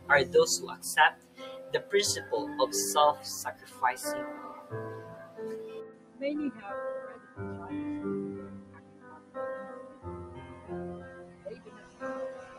are those who accept the principle of self-sacrificing love. Many have